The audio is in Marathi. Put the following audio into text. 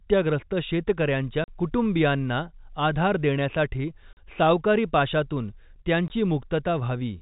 आत्महत्याग्रस्त शेतकऱ्यांच्या कुटुंबीयांना आधार देण्यासाठी सावकारी पाशातून त्यांची मुक्तता व्हावी.